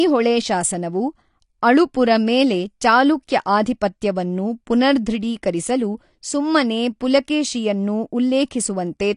ಐಹೊಳೆ ಶಾಸನವು, ಅಳುಪರ ಮೇಲೆ ಚಾಲುಕ್ಯ ಆಧಿಪತ್ಯವನ್ನು ಪುನರ್ದೃಢೀಕರಿಸಲು ಸುಮ್ಮನೇ ಪುಲಕೇಶಿಯನ್ನು ಉಲ್ಲೇಖಿಸುವಂತೆ